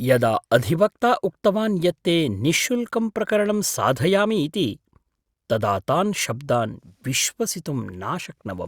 यदा अधिवक्ता उक्तवान् यत् ते निःशुल्कं प्रकरणं साधयामि इति तदा तान् शब्दान् विश्वसितुं नाशक्नवम्।